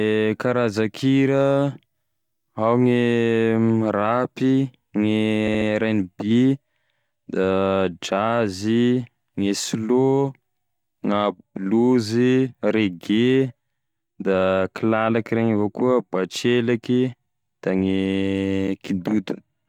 Gne karaza-kjira ao gne rapy, gne rnb, da jazzy, gne slow, gna blozy, reggae, kilalaky reny avao koa, batrelaky, da gne kidodo.